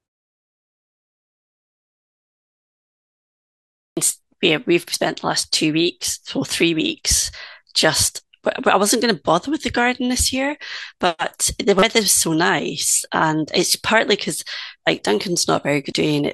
been yeah, we've spent the last two weeks or three weeks just I wasn't going to bother with the garden this year, but the weather was so nice, and it's partly because like Duncan's not very good doing it,